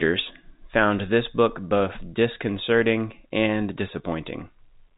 readers found this book both disconcerting and disappointing.